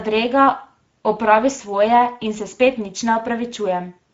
zadrega opravi svoje in se spet nič ne opravičujem.